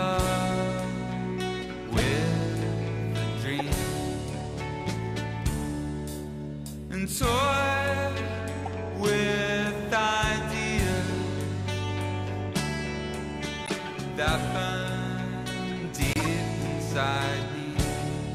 love with a dream and toy with ideas that burn deep inside me.